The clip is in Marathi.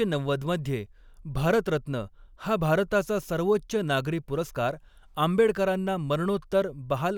नव्वद मध्ये, भारतरत्न हा भारताचा सर्वोच्च नागरी पुरस्कार आंबेडकरांना मरणोत्तर बहाल